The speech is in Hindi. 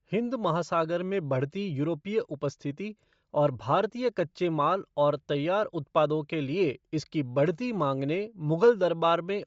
हिंद महासागर में बढ़ती यूरोपीय उपस्थिति और भारतीय कच्चे माल और तैयार उत्पादों के लिए इसकी बढ़ती मांग ने मुगल दरबार में